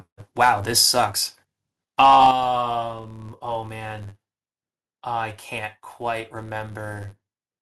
wow, this sucks. Um, oh man, I can't quite remember.